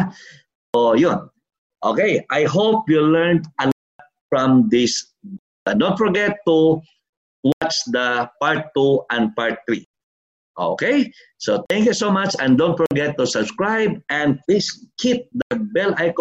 So, yun. Okay, I hope you learned a from this And don't forget to watch the part 2 and part 3. Okay? So, thank you so much and don't forget to subscribe and please hit the bell icon